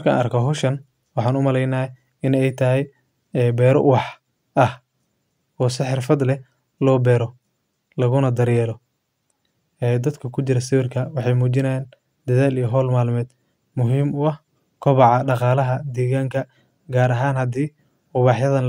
markaan arko hoshan waxaan u malaynay in ay tahay beeru wax ah oo saxiir fadli loo berro laguna daryelo. Dadka ku jira siweerka waxay muujinaan dedaal iyo hol maalmeed. Muhiim ah koo baxa dhaqaalaha deegaanka gaar ahaan haddii ubaxyadan